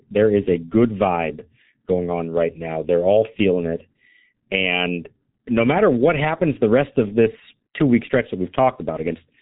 There is a good vibe going on right now. They're all feeling it. And no matter what happens the rest of this two week stretch that we've talked about against